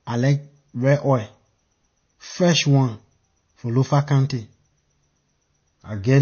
I like red oil fresh one from lofa county. I geh